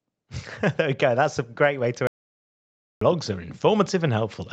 there we go. That's a great way to vlogs are informative and helpful. At least